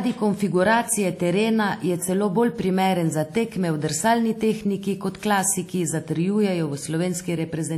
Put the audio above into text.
konfiguracije terena je celo bolj primeren za tekme v drsalni tehniki kot klasiki, zatrjujejo v slovenski